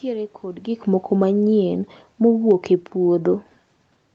kod gikmoko manyien maowuok e puodho.